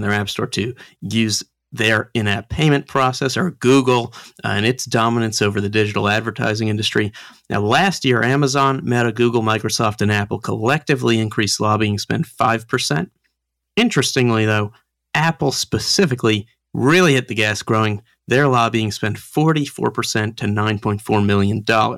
their App Store to use their in app payment process, or Google, uh, and its dominance over the digital advertising industry. Now, last year, Amazon, Meta, Google, Microsoft, and Apple collectively increased lobbying spend 5%. Interestingly, though, Apple specifically really hit the gas growing their lobbying spend 44% to $9.4 million.